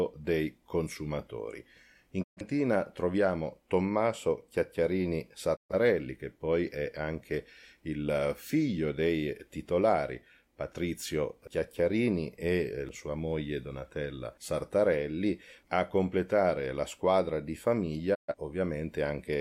dei consumatori. In cantina troviamo Tommaso Chiacchiarini Sartarelli, che poi è anche il figlio dei titolari Patrizio Chiacchiarini e eh, sua moglie Donatella Sartarelli, a completare la squadra di famiglia ovviamente anche